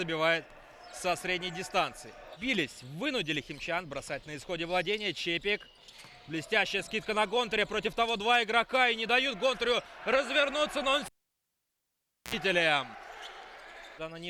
забивает со средней дистанции. Бились, вынудили химчан бросать на исходе владения. Чепик. Блестящая скидка на Гонтаря. Против того два игрока и не дают Гонтарю развернуться, но он победителем на